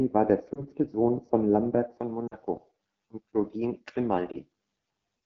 war der fünfte Sohn von Lambert von Monaco und Claudine Grimaldi.